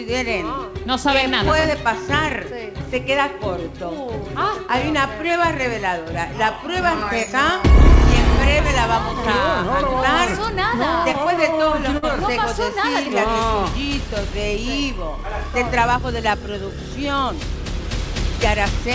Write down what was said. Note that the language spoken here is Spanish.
consideren no, saben que puede pasar, se queda corto. Uh, ah, Hay una prueba reveladora. La prueba y en breve la vamos a dar. No, nada. Después de todos los consejos de Silvia, de de Ivo, del trabajo de la producción y Araceli,